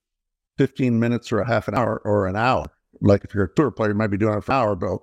15 minutes or a half an hour or an hour. Like if you're a tour player, you might be doing it for hour, but